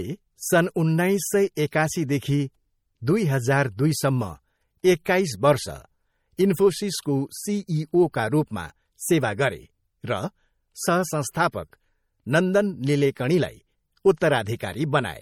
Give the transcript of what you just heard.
सन् उन्नाइस सय एकासीदेखि दुई हजार दुईसम्म एक्काइस वर्ष इन्फोसिसको सिइओका रूपमा सेवा गरे र सह संस्थापक नन्दन निलेकणीलाई उत्तराधिकारी बनाए।